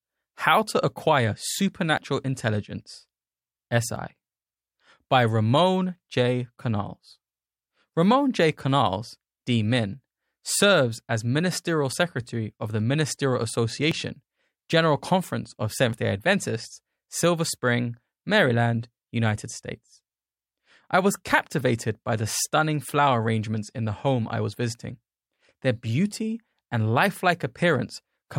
How to Acquire Supernatural Intelligence, SI, by Ramon J. Canals. Ramon J. Canals, D. Min, serves as Ministerial Secretary of the Ministerial Association, General Conference of Seventh day Adventists, Silver Spring, Maryland, United States. I was captivated by the stunning flower arrangements in the home I was visiting. Their beauty and lifelike appearance